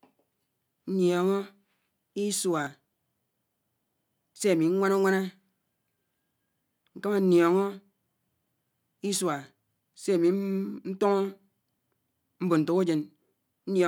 ñlioñgo isua sé ami ñwáná-uñwáná. Ñkámá ñlioñgo isua sé ami ntono mben ñtok-ajen, ñlioñgo